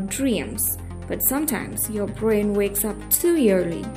dreams, but sometimes your brain wakes up too early,